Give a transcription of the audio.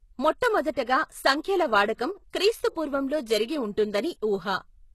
మొట్ట మొదటగా సంఖ్యల వాడకం క్రీస్తు పూర్వం లో జరిగిఉంటుందని ఊహ.